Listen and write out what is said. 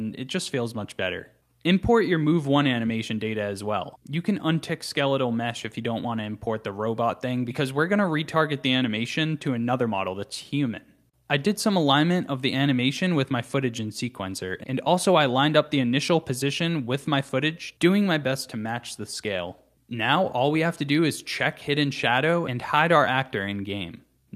and it just feels much better. Import your Move 1 animation data as well. You can untick Skeletal Mesh if you don't want to import the robot thing because we're going to retarget the animation to another model that's human. I did some alignment of the animation with my footage in Sequencer, and also I lined up the initial position with my footage, doing my best to match the scale. Now, all we have to do is check Hidden Shadow and hide our actor in game.